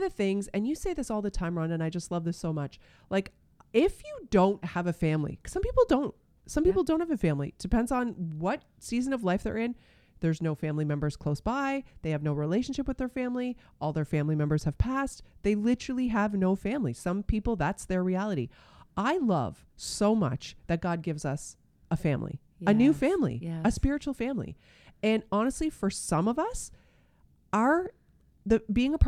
the things and you say this all the time ron and i just love this so much like if you don't have a family, some people don't. Some people yeah. don't have a family. Depends on what season of life they're in. There's no family members close by. They have no relationship with their family. All their family members have passed. They literally have no family. Some people, that's their reality. I love so much that God gives us a family, yes. a new family, yes. a spiritual family. And honestly, for some of us, our the being a part